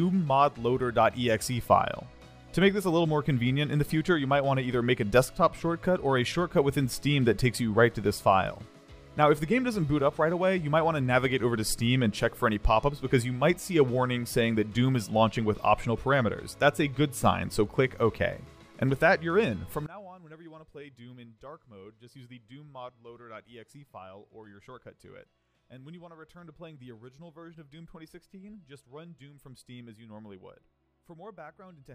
doommodloader.exe file. To make this a little more convenient in the future, you might want to either make a desktop shortcut or a shortcut within Steam that takes you right to this file. Now, if the game doesn't boot up right away, you might want to navigate over to Steam and check for any pop-ups because you might see a warning saying that Doom is launching with optional parameters. That's a good sign, so click OK. And with that, you're in. From now on, whenever you want to play Doom in dark mode, just use the doommodloader.exe file or your shortcut to it. And when you want to return to playing the original version of Doom 2016, just run Doom from Steam as you normally would. For more background into